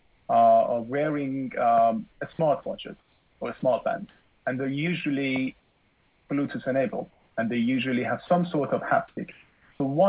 uh, are wearing um, smartwatches or smartbands and they're usually Bluetooth enabled, and they usually have some sort of haptic. So why